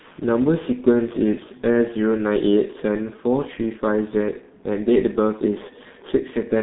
Number sequence IS S Zero nine eight seven four three five Z and Date of birth IS six September